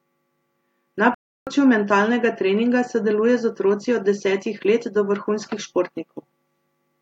Na področju mentalnega treninga sodeluje z otroci od desetih let do vrhunskih športnikov.